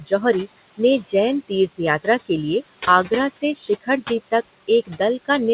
जौहरी, ने जैन तीर्थयात्रा के लिए आगरा से शिखर जी तक एक दल का